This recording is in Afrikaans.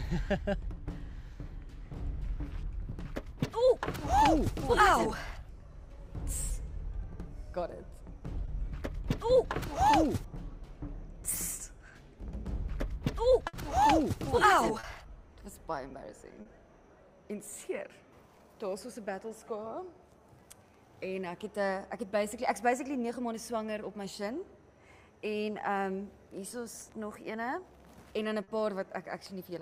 Ooh! Ooh! Wow! Got it. Ooh! Ooh! Ooh! Wow! Dit was baie embarrassing. En seer. Daar's so 'n battle scar. En ek het 'n eh, ek het basically ek's basically 9 maande swanger op my shin. En ehm um, hierso's nog eene en dan 'n paar wat ek actually nie vir julle